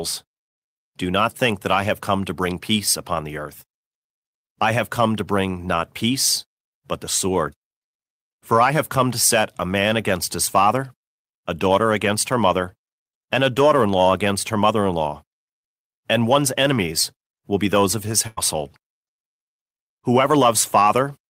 Do not think that I have come to bring peace upon the earth. I have come to bring not peace, but the sword. For I have come to set a man against his father, a daughter against her mother, and a daughter in law against her mother in law. And one's enemies will be those of his household. Whoever loves father